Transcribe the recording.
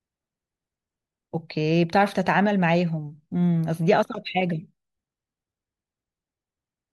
اوكي بتعرف تتعامل معاهم امم اصل دي اصعب حاجة